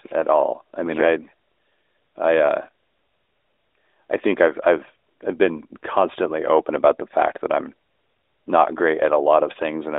at all. I mean, sure. I, I, uh, I think I've I've I've been constantly open about the fact that I'm not great at a lot of things, and